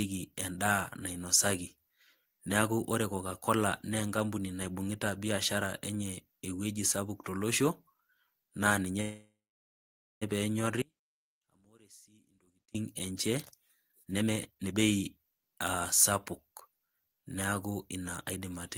endaa nainosaki, neaku ore CocaCola naa enkampuni naibung'ita biashara enye ewueji sapuk tolosho, naa ninye pee enyori enye, ine bei sapuk, neaku ina aidim